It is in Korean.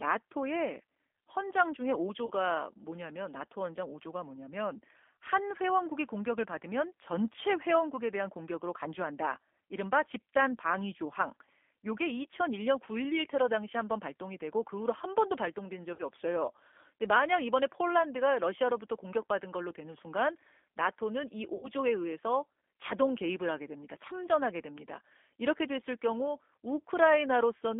나토의 헌장 중에 5조가 뭐냐면 나토 헌장 5조가 뭐냐면 한 회원국이 공격을 받으면 전체 회원국에 대한 공격으로 간주한다. 이른바 집단 방위 조항. 요게 2001년 9.11 테러 당시 한번 발동이 되고 그 후로 한 번도 발동된 적이 없어요. 근데 만약 이번에 폴란드가 러시아로부터 공격받은 걸로 되는 순간 나토는 이 5조에 의해서 자동 개입을 하게 됩니다. 참전하게 됩니다. 이렇게 됐을 경우 우크라이나로서는